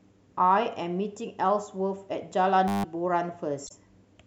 I am meeting Ellsworth at Jalan Hiboran first